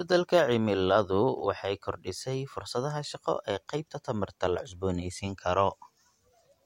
Isbeddelka cimiladu waxay kordhisay fursadaha shaqo ee qaybta tamarta la cusboonaysiin karo.